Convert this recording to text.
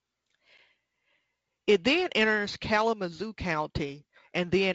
It then enters Kalamazoo County and then